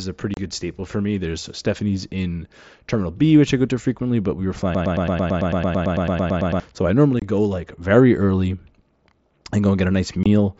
is a pretty good staple for me. There's Stephanie's in Terminal B, which I go to frequently, but we were flying So I normally go like very early and go and get a nice meal.